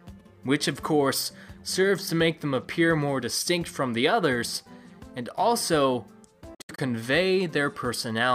which of course serves to make them appear more distinct from the others, and also to convey their personalities.